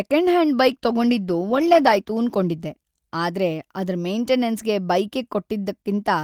second hand bike ತಗೊಂಡಿದ್ದು ಒಳ್ಳೇದಾಯ್ತು ಅನ್ಕೊಂಡಿದ್ದೆ, ಆದ್ರೆ ಅದ್ರ್ ಮೇಂಟೆನನ್ಸ್‌ಗೆ ಬೈಕಿಗ್ ಕೊಟ್ಟಿದ್ದಕ್ಕಿಂತ